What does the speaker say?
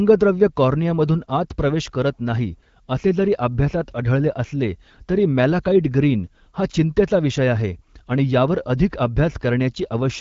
रंगद्रव्य कॉर्नियामधून आत प्रवेश करत नाही असे जरी अभ्यासात आढळले असले, तरी मॅलाकाइट ग्रीन हा चिंतेचा विषय आहे आणि यावर अधिक अभ्यास करण्याची